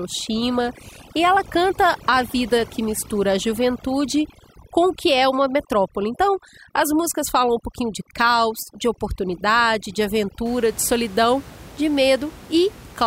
Hiroshima. E ela canta a vida que mistura a juventude com o que é uma metrópole. Então, as músicas falam um pouquinho de caos, de oportunidade, de aventura, de solidão, de medo e,